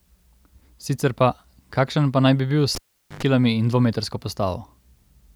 Sicer pa, kakšen pa naj bi bil s kilami in dvometrsko postavo?